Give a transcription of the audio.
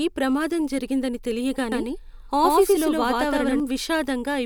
ప్రమాదం జరిగిందని తెలియగానే ఆఫీసులో వాతావరణం విషాదంగా